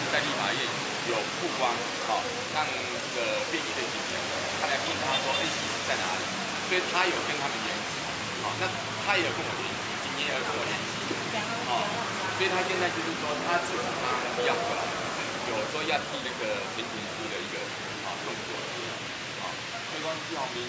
在立法院有曝光，哦，让这个便衣的警员，他来问他说，A 是在哪里？所以他有跟他们联系，哦，那他也有跟我联系，今天也有跟我联系，哦，所以他现在就是说，他自己他要来，有说要替那个平平叔的一个。叫名，